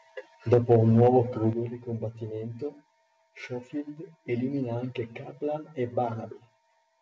Dopo un nuovo crudele combattimento, Schofield elimina anche Kaplan e Barnaby.